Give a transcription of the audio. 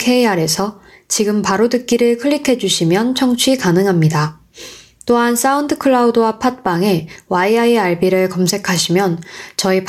지금 바로 듣기를 클릭해 주시면 청취 가능합니다. 또한 사운드 클라우드와 팟빵에 yirb를 검색하시면 저희